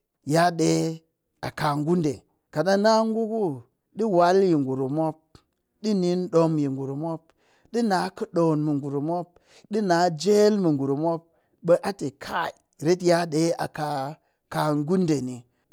ya ɗe a ngu ɗe kat a na ngu ɗi wal yi ngurum mop, ɗi ning ɗom yi ngurum mop, ɗi na kɨdoon mɨ ngurrum mop ɗi na jel mɨ ngurum mop, ɓe a tɨ kai et ya ɗe a kaa kaa ngu ɗe ni.